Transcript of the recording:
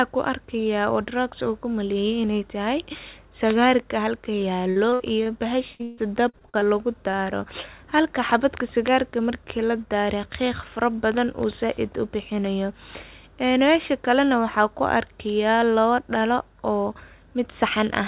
ku arkaya oo drugs ogu maleye sigarka halkan yelo iyo bahashisa dabka lagu daro ,halka habadka sigarka marka ladaro uu qiq fara badan zaid u bixinayo ee mesha kalena waxan kuarkaya labo dhalo oo mid sahan